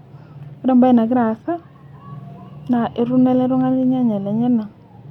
Ore ebae nagira aasa, naa etuno ele tung'ani irnyanya lenyanak,